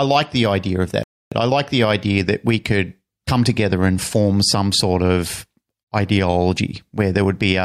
like the idea of that. I like the idea that we could come together and form some sort of ideology where there would be